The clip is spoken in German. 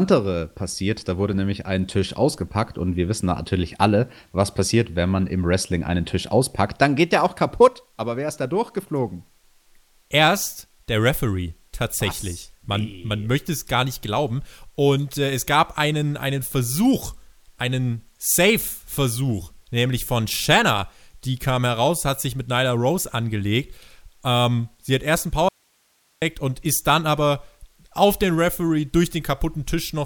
passiert. Da wurde nämlich ein Tisch ausgepackt und wir wissen natürlich alle, was passiert, wenn man im Wrestling einen Tisch auspackt. Dann geht der auch kaputt. Aber wer ist da durchgeflogen? Erst der Referee tatsächlich. Man, man möchte es gar nicht glauben. Und äh, es gab einen, einen Versuch, einen Safe-Versuch, nämlich von Shanna die kam heraus, hat sich mit Nyla Rose angelegt. Ähm, sie hat erst einen Power eingesteckt und ist dann aber auf den Referee durch den kaputten Tisch noch